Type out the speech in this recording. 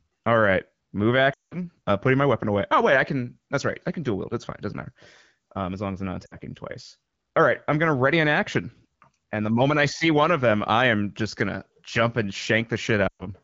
All right. Move action. Uh, putting my weapon away. Oh wait, I can. That's right. I can dual wield. It's fine. Doesn't matter. Um, as long as I'm not attacking twice. All right. I'm gonna ready an action. And the moment I see one of them, I am just gonna jump and shank the shit out them.